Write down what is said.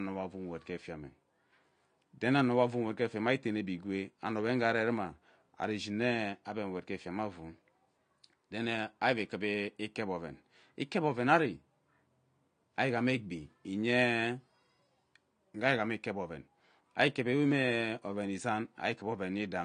aro be avu nwet ke efiame then ano gbe avu nwet ke fia me ari tewe ebe igwe ano we uga aneruma ari shin ye yene ebe nwet ke efia we avum then kara ikep oven ikep oven ari, ari igham gbi iye agha ari ighama ikep oven ari ikevi ewe mme oven izang ari kuva ewe nne oven izang